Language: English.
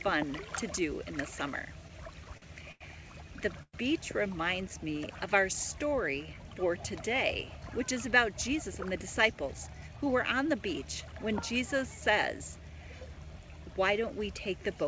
fun to do in the summer. The beach reminds me of our story for today, which is about Jesus and the disciples who were on the beach when Jesus says, Why don't we take the